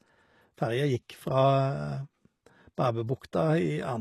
Ferja gikk fra Barbubukta i Arendal, over til Pusnes.